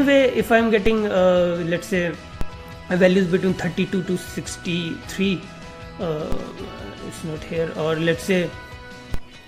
way if I'm getting uh, let's say values between 32 to 63 uh, it's not here or let's say